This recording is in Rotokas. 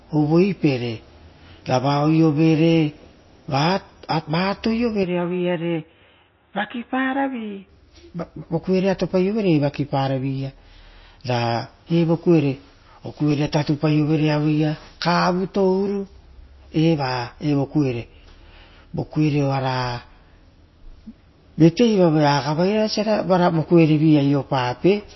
ovoi pere rava oriovere, va atoiovereawe iare vakiparavi, vokuero atopaiovere vakipa ravia ra evo kuero ora tutupaiovere aue ia kavu. Eva evo kuire, vokue ro evara oara vateiva agavairara oisira vokuiro aiopape.